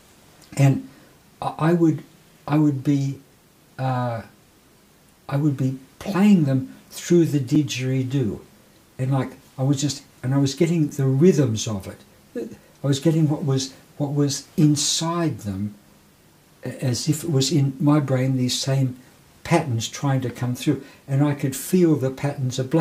And I would, I would be, uh, I would be playing them through the didgeridoo, and like I was just, and I was getting the rhythms of it I was getting what was what was inside them, as if it was in my brain these same patterns trying to come through, and I could feel the patterns of